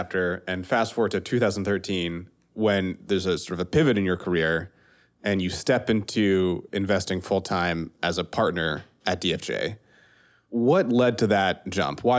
chapter and fast forward to 2013 when there's a sort of a pivot in your career and you step into investing full time as a partner at DFJ. What led to that jump? Why